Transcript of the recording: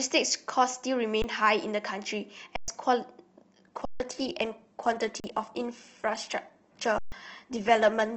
logistics costs still remain high in the country quality and quantity of infrastructure development